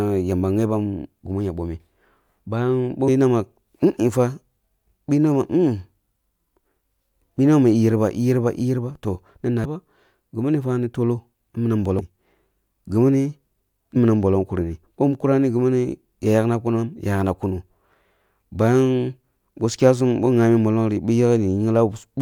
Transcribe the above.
yamba ghebam gini na ya boh meh ni nama ei ei fah bweh nema ei em fah, bwe nema iyerba iyerba iyerba na nami baba gimni fa ni tolloh ni minam nbollon nkurmi_ngimmi ni minam bolloh kurmo bon kuram ni gimni ya yakna kunam ya yakna kuno bayan bosu kyasum bí yake molong di, nì nyingla